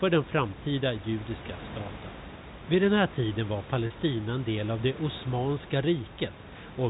för den framtida judiska staten. Vid den här tiden var Palestina en del av det Osmanska riket.